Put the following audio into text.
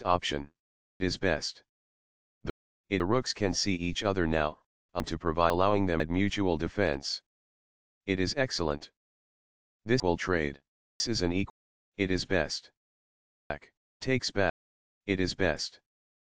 option. It is best. The rooks can see each other now, allowing them to provide mutual defense. It is excellent. This is an equal trade. It is best. Takes back. It is best.